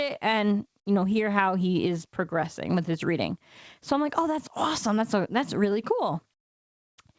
it and you know, hear how he is progressing with his reading." So I'm like, "Oh, that's awesome. That's a, that's really cool."